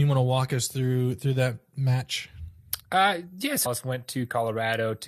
you want to walk us through through that match? Uh, yeah, so Dallas went to Colorado